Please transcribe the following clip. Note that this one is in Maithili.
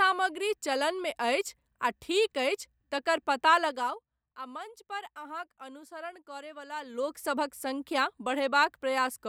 सामग्री चलनमे अछि आ ठीक अछि तकर पता लगाउ आ मञ्च पर अहाँक अनुसरण करयवला लोकसभक सङ्ख्या बढ़यबाक प्रयास